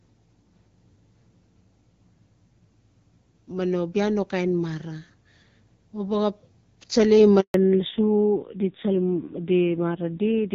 bia no kain mara u ba xap tsale malen lossu di tsal mara di-di